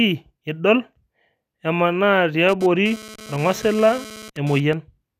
indol emanaa tiambori ongosila emoyian